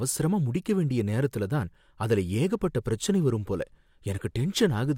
அவசரமா முடிக்க வேண்டிய நேரத்துல தான் அதுல ஏகப்பட்ட பிரச்சனை வரும் போல, எனக்கு டென்ஷன் ஆகுது